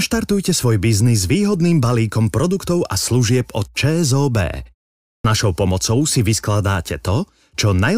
Naštartujte svoj biznis s výhodným balíkom produktov a služieb od ČSOB. S našou pomocou si vyskladáte to, čo